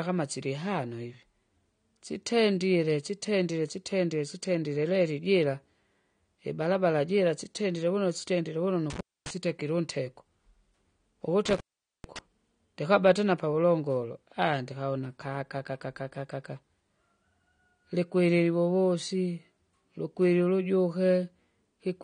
kama silihano ivi, sitendile sitendile sitendile sitendile reli jira, ibarabara jira sitendile vuno sitendile vuno sitekire unteko. Uhuteka ndikaba tena pavulongolo aha likweriri vovosi, lukweri ulujuhe,